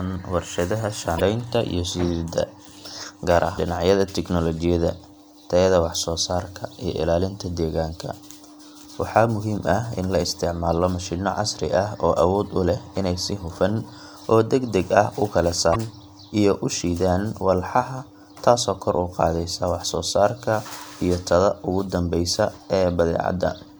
warshadaha shaandhaynta iyo shiididda, gaar dhinacyada tignoolajiyadda, tayada wax-soo-saarka, iyo ilaalinta deegaanka. Waxaa muhiim ah in la isticmaalo mashiinno casri ah oo awood u leh inay si hufan oo degdeg ah u kala iyo u shiidaan walxaha, taasoo kor u qaadaysa wax-soo-saarka iyo tayada ugu dambeysa ee badeecada.